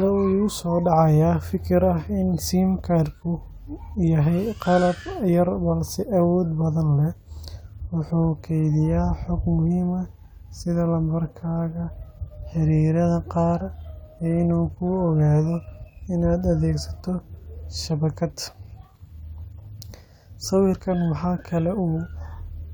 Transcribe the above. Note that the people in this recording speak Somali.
igu soo dhacaya fikir ah in SIM card-ku yahay qalab yar balse awood badan leh—wuxuu kaydiyaa xog muhiim ah sida lambarkaaga, xiriirada qaar, iyo inuu kuu oggolaado inaad adeegsato shabakad. Sawirkan waxa kale oo uu